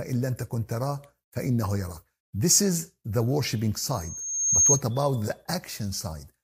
فإن لم تكن تَرَى فإنه يراك. This is the worshiping side. But what about the action side?